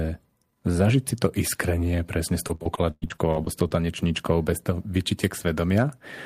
zažiť si to iskrenie presne s tou pokladničkou alebo s tou tanečničkou bez toho výčitek svedomia